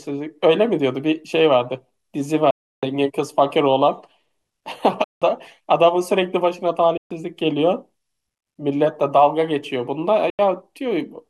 talihsizlik. Öyle mi diyordu? Bir şey vardı. Dizi vardı. Zengin kız fakir oğlan. Ada, adamın sürekli başına talihsizlik geliyor. Millet de dalga geçiyor bunda. Ya diyor